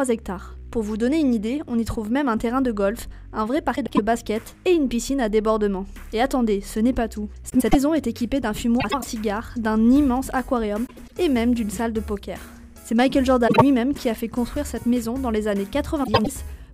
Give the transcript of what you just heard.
hectares. Pour vous donner une idée, on y trouve même un terrain de golf, un vrai parquet de basket et une piscine à débordement. Et attendez, ce n'est pas tout. Cette maison est équipée d'un fumoir à cigares, d'un immense aquarium et même d'une salle de poker. C'est Michael Jordan lui-même qui a fait construire cette maison dans les années 90